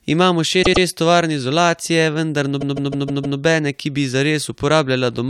Imamo šest tovarn izolacije, vendar nobene, ki bi zares uporabljala